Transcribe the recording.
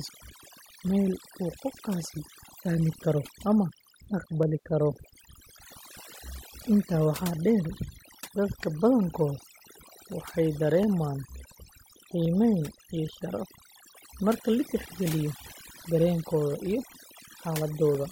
meel uu qofkaasi fahmi karo ama aqbali karo. Intaa waxaa dheer, dadka badankooda waxay dareemaan qiimeyn iyo sharaf marka la tixgeliyo dareenkooda iyo xaaladooda